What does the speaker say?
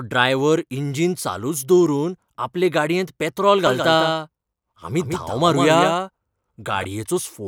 Driver engine चालूच दवरून आपले गाडयेंत पेत्रोल घालता. आमी धांव मारूया ? गाडयेचो स्फोट